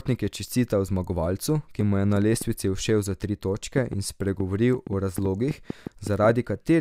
je čestital zmagovalcu, ki mu je na lestvici ušel za tri točke, in spregovoril o razlogih, zaradi katerih